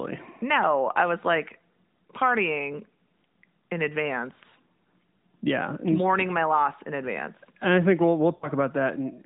No, I was like partying in advance. Yeah, mourning my loss in advance. And I think we'll we'll talk about that in